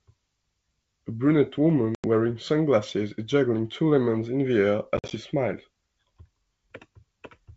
A brunette woman wearing sunglasses is juggling two lemons in the air as she smiles.